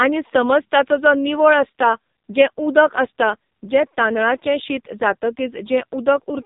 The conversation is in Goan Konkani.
आनी समज ताचो जो निवळ आसता, जें उदक आसता, जें तांदळांचें शीत जातकीच जें उदक उरता.